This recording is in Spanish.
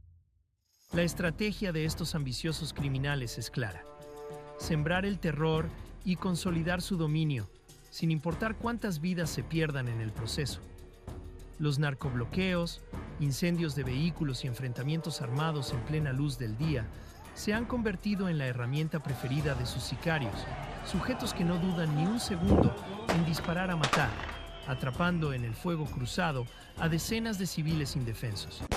La estrategia de estos ambiciosos criminales es clara. Sembrar el terror y consolidar su dominio, sin importar cuántas vidas se pierdan en el proceso. Los narcobloqueos, incendios de vehículos y enfrentamientos armados en plena luz del día se han convertido en la herramienta preferida de sus sicarios, sujetos que no dudan ni un segundo en disparar a matar, atrapando en el fuego cruzado a decenas de civiles indefensos.